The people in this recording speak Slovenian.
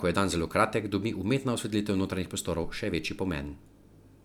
ko je dan zelo kratek, dobi umetna osvetlitev notranjih prostorov še večji pomen.